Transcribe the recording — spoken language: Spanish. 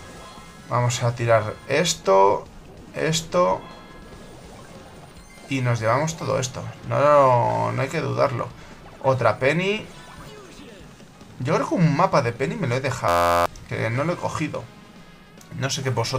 Vamos a tirar esto, esto. Y nos llevamos todo esto. No, no, hay que dudarlo. Otra penny. Yo creo que un mapa de penny me lo he dejado, Que no lo he cogido. No sé qué